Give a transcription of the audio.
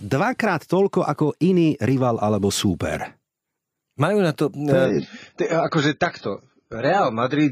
dvakrát toľko ako iný rival alebo súper. Majú na to... to eh, je... Akože takto. Real Madrid